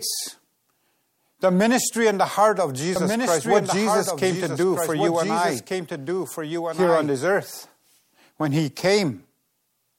the ministry and the heart of Jesus Christ, what Jesus came to do for you and I here on this earth when he came.